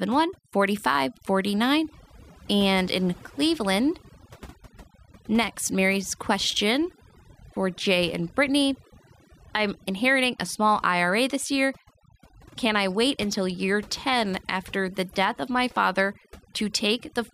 4549. And in Cleveland, next, Mary's question for Jay and Brittany I'm inheriting a small IRA this year. Can I wait until year 10 after the death of my father to take the